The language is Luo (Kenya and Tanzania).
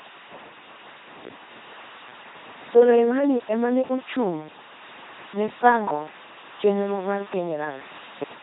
Soleimani ema ne ochung'ne pango chenro mar piny Iran